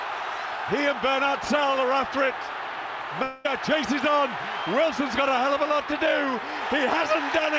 He and Bernat-Salles are after it. chases on. Wilson's got a hell of a lot to do. He hasn't done